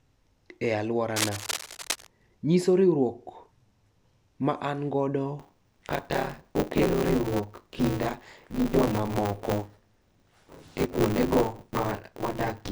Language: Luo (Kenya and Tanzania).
e alworana. Nyiso riwruok ma an godo kata okelo riwruok kinda gi jomamoko e kuondego ma wadakie.